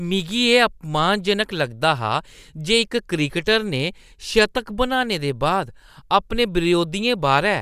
मिगी एह् अपमानजनक लगदा हा जे इक क्रिकटर ने शतक बनाने दे बाद अपने बरोधियें बारै